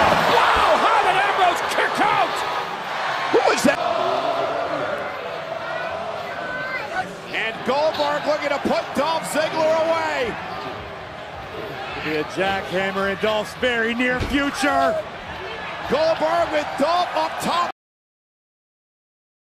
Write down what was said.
Goldberg looking to put Dolph Ziggler away. Could be a jackhammer in Dolph's very near future. Goldberg with Dolph up top.